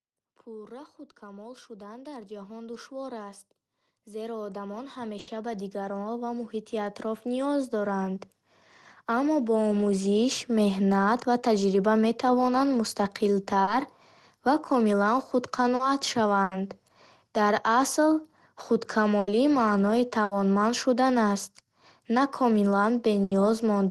Пурра худкамол шудан дар ҷаҳон душвор аст, зеро одамон ҳамеша ба дигарон ва муҳити атроф ниёз доранд. Аммо бо омӯзиш, меҳнат ва таҷриба метавонанд мустақилтар ва комилан худқаноат шаванд. Дар асл, худкамолӣ маънои тавонманд шудан аст, на комилан бе ниёз мондан